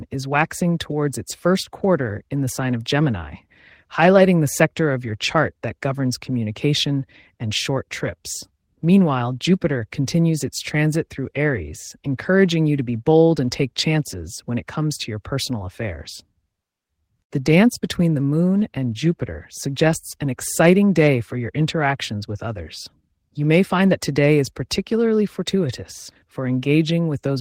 is waxing towards its first quarter in the sign of Gemini, highlighting the sector of your chart that governs communication and short trips. Meanwhile, Jupiter continues its transit through Aries, encouraging you to be bold and take chances when it comes to your personal affairs. The dance between the moon and Jupiter suggests an exciting day for your interactions with others. You may find that today is particularly fortuitous for engaging with those